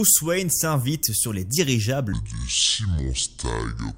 Bruce Wayne s'invite sur les dirigeables de Simon Stagg